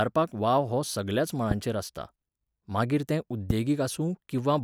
सुदारपाक वाव हो सगल्याच मळांचेर आसता. मागीर तें उद्येगीक आसूं किंवा